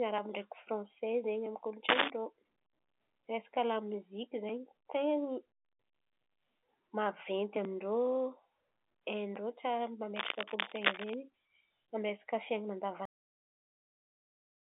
arabo ndreky franse zen̈y amin'ny kolontsain̈y ndrô. Resaka lamoziky zen̈y ten̈a ny maventy amin-dro. Hain-drô tsara mametra kolontsain̈y izen̈y amy ny resaka fiainan̈a andavanandra